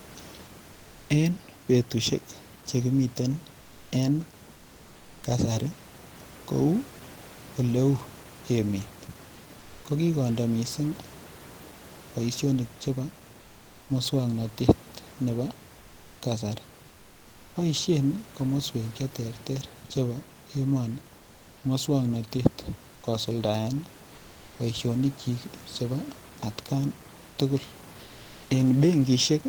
En betushek chekimiten en kasari kou oleu emet ko kikondo mising' boishonik chebo muswang'notet nebo kasari boishe komoswek cheterter chebo emoni moswong'notet kosuldaen boishonikchik chebo atkan tugul eng' benkishek